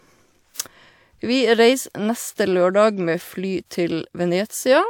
Vi reiser neste lørdag med fly til Venezia.